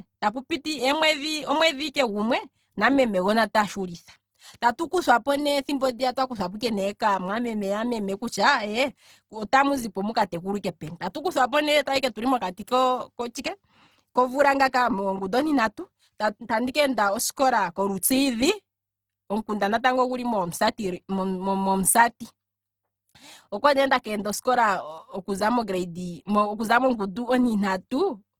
tapu piti omwedhi ike gumwe, na memegona ota shulitha. tatu kuthwapo ne ethimbo ndiya otwa kuthwapo ike kaamwameme yameme kutya, aye otamu zipo mukatekulwe ike peni, omokati komvula ngaanga mongundu ontintatu, tandi keenda oskola kolutsiidhi, omunda natango oguli momusati, okwali ne ndakeenda oskola okuza mograde, mongundu ontintatu